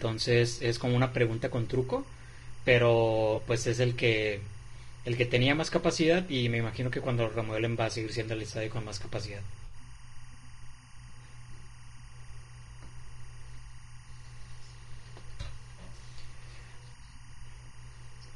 entonces es como una pregunta con truco, pero pues es el que el que tenía más capacidad y me imagino que cuando lo remueven va a seguir siendo el estadio con más capacidad.